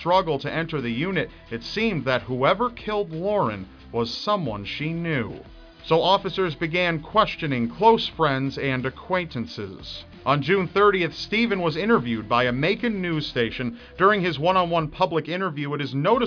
struggle to enter the unit, it seemed that whoever killed Lauren was someone she knew. So officers began questioning close friends and acquaintances. On June 30th, Stephen was interviewed by a Macon news station. During his one on one public interview, it is noticeable